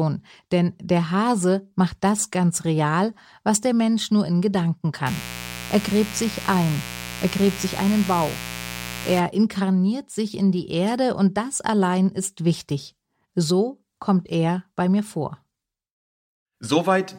denn der Hase macht das ganz real, was der Mensch nur in Gedanken kann. Er gräbt sich ein, er gräbt sich einen Bau. Er inkarniert sich in die Erde und das allein ist wichtig. So kommt er bei mir vor. Soweit